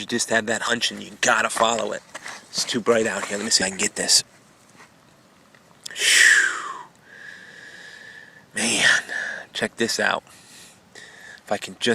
you just have that hunch and you gotta follow it. It's too bright out here. Let me see I can get this. Man, check this out. If I can just